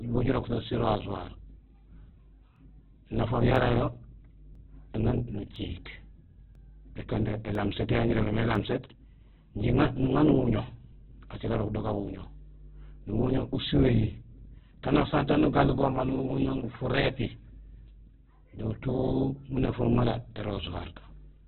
bugul jirok so si rasoir. Nafa yara yo; éŋa nuciik, ékando é lame set yayu yan jirégémé é lame set jiŋa, nuŋa nuwuño; asiil arok do gawuño. Nuwuño usuwéhi, tanusaan tan gaal gooma, nuwuño furépi; do tout munafahum mara é rasoir.